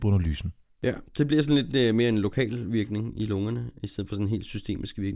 fibrinolysen. Ja, det bliver sådan lidt øh, mere en lokal virkning i lungerne, i stedet for sådan en helt systemisk virkning.